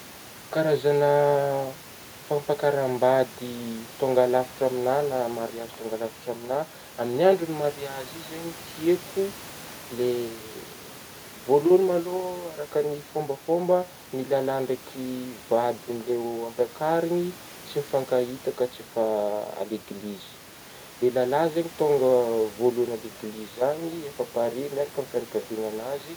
Karazagna fampakaram-bady tônga lafatry amin'gna na mariazy tônga lafatry amin'gna, amin'gny andro'gny mariazy io zagny tiako voalohagny ma lo araka gny fômbafômba ny lalahy ndraiky vadigny le ho ampakarigny tsy mifankahita ka tsy efa aleglizy de lalahy zegny tônga voalohagny aleglizy any efa pare miaraka amin'gna fianakaviagnazy